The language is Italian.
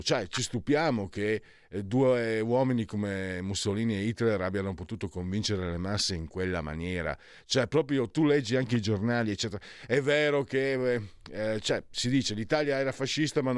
cioè ci stupiamo che eh, due eh, uomini come Mussolini e Hitler abbiano potuto convincere le masse in quella maniera, cioè proprio tu leggi anche i giornali, eccetera. È vero che eh, eh, cioè, si dice l'Italia era fascista ma